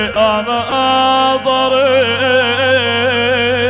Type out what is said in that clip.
أنا أضري